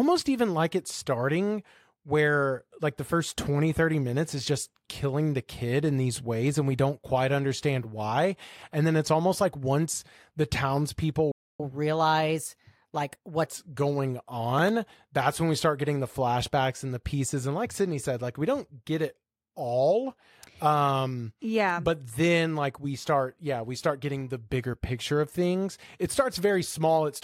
almost even like it starting where like the first 20 30 minutes is just killing the kid in these ways and we don't quite understand why and then it's almost like once the townspeople realize like what's going on that's when we start getting the flashbacks and the pieces and like sydney said like we don't get it all um yeah but then like we start yeah we start getting the bigger picture of things it starts very small it